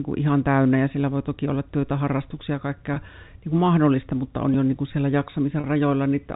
kuin ihan täynnä ja sillä voi toki olla työtä, harrastuksia ja kaikkea niin kuin mahdollista, mutta on jo niin kuin siellä jaksamisen rajoilla niiden